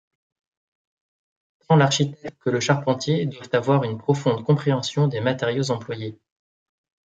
Tant l'architecte que le charpentier doivent avoir une profonde compréhension des matériaux employés.